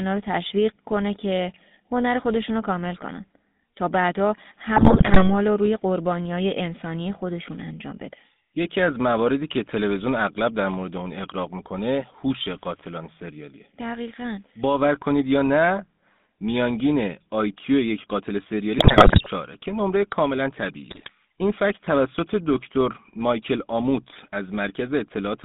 اونا رو تشویق کنه که هنر خودشون رو کامل کنن تا بعدا همون اعمال رو روی قربانی های انسانی خودشون انجام بده یکی از مواردی که تلویزیون اغلب در مورد اون اقراق میکنه هوش قاتلان سریالیه. دقیقا. باور کنید یا نه میانگین IQ یک قاتل سریالی 94 که نمره کاملا طبیعیه. این فکت توسط دکتر مایکل آموت از مرکز اطلاعات